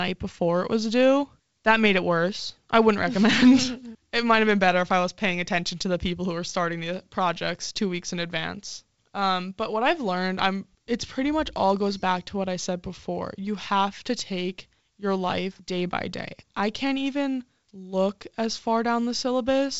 night before it was due. That made it worse. I wouldn't recommend. it might have been better if I was paying attention to the people who were starting the projects two weeks in advance. Um, but what I've learned, I'm it's pretty much all goes back to what I said before. You have to take your life day by day. I can't even look as far down the syllabus